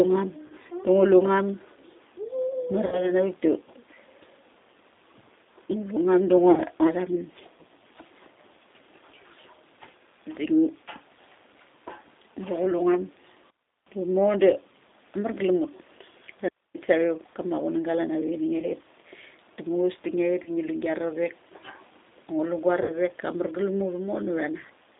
ngum, du ngu lu ngum mamar avik da ngu lu ngum da ngua, ngua tha mun dai asik ngu lu ngam du umo da mar glam ut. Klan ngiait save va kama chunag ga clan avichai da ngiait, da muchus da ngiait ngilu gia rovek ngu lu gua rovek amarglam ngo umo navtha na.